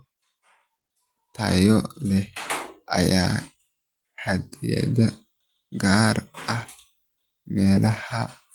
tayo leh ayaa xaddidan, gaar ahaan meelaha